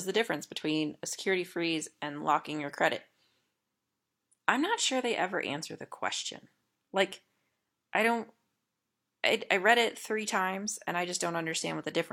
the difference between a security freeze and locking your credit? I'm not sure they ever answer the question. Like, I don't. I, I read it three times and I just don't understand what the difference